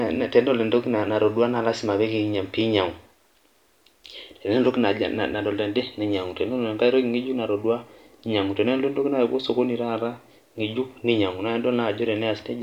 tenedol entoki natodua naa lasima pee ainyangu, tena entoki nadol tende neinyangu ,tenedol enkae tende neinyangu ,tenetii entoki neuo osokoni taata ngejuk neinyangu, naa tinidol naa ajo tenes najia